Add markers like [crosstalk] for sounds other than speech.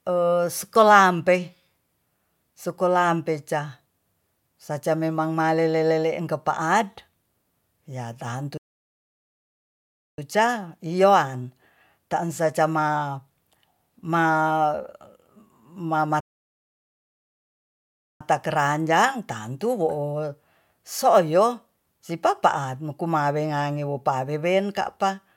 e sekolahmpe- ca sacamemang malele-lele engkapa'at yah tantu ca iyo'an taansa cam [hesitation] ma matakarnjang tantu wo'o so'yo sipapa'at mokumawengange wopuwawewen ka'pa